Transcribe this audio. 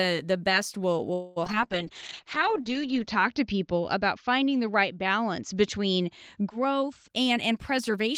the the best will will happen. How do you talk to people about finding the right balance between growth and and preservation